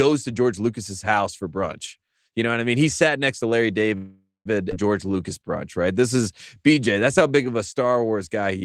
goes to George Lucas's house for brunch. You know what I mean? He sat next to Larry David George Lucas brunch, right? This is BJ. That's how big of a Star Wars guy he